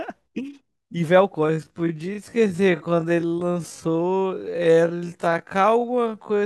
E Vel'Koz. Podia esquecer, quando ele lançou, era ele tacar alguma coisa